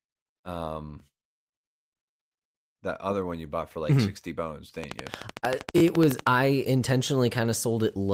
um, that other one you bought for like mm-hmm. 60 bones, didn't you? Uh, it was, I intentionally kind of sold it